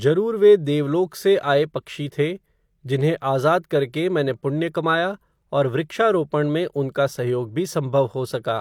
जरूर वे देवलोक से आये पक्षी थे, जिन्हें आजाद करके, मैंने पुण्य कमाया, और वृक्षारोपण में उनका, सहयोग भी संभव हो सका